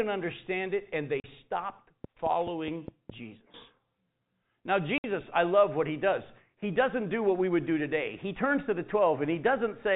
can understand it? And they stopped following Jesus. Now, Jesus, I love what he does. He doesn't do what we would do today. He turns to the 12 and he doesn't say,